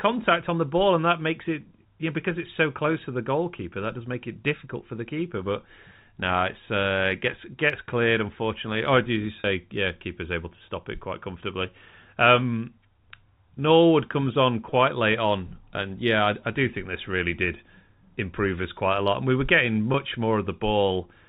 contact on the ball, and that makes it you know, because it's so close to the goalkeeper. That does make it difficult for the keeper, but no, it's uh, gets gets cleared. Unfortunately, Or oh, as you say, yeah, keeper's able to stop it quite comfortably. Um, Norwood comes on quite late on, and yeah, I, I do think this really did improve us quite a lot. And we were getting much more of the ball